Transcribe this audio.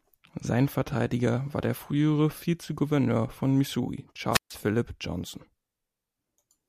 Sein Verteidiger war der frühere Vizegouverneur von Missouri Charles Phillip Johnson.